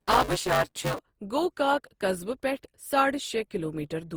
آبشار چھ گوکاک قصبہٕ پٮ۪ٹھٕ ساڑِ شےٚ کِلومیٖٹَر